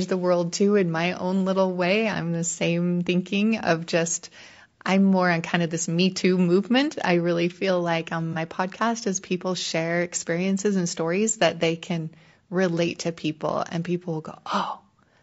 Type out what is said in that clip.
the world too in my own little way. I'm the same thinking of just I'm more on kind of this Me Too movement. I really feel like on um, my podcast as people share experiences and stories that they can relate to people and people will go, "Oh,